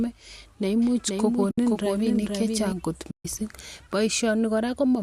neimuch kokonin rabinik chechang kot missing, boishoni kora